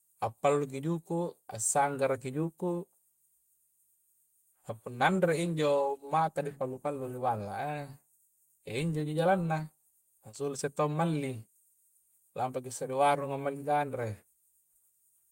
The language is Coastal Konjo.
Appaluki juku' assanggara ki juku' a punna anre injo maka di pallu-pallu ri balla a, injo ji jalanna ansulu isse taua malli lampa ki isse di warung ngamalli kanre